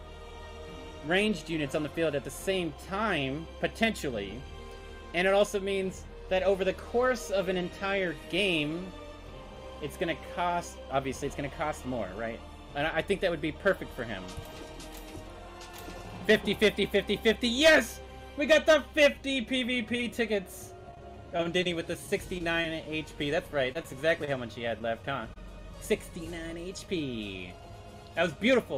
ranged units on the field at the same time, potentially. And it also means that over the course of an entire game, it's gonna cost, obviously, it's gonna cost more, right? And I think that would be perfect for him. 50, 50, 50, 50, yes! We got the 50 PvP tickets! Oh, Denny with the 69 HP. That's right, that's exactly how much he had left, huh? 69 HP. That was beautiful.